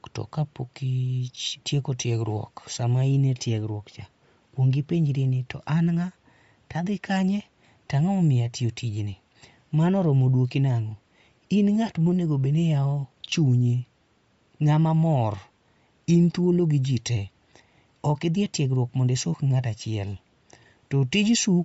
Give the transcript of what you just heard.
to ka pok itieko tiegruok, sama in e tiegruokcha kuong ipenjri ni to an ng'a to adhi kanye, to ang'o momiyo atiyo tijni. Mano oromo duoki nang'o, in ng'at ma onego bed ni yawo chunye, ng'ama mamor. In thuolo gi ji tee. Ok idhi e tiegruok mondo isuk ng'ato achiel, to tij suko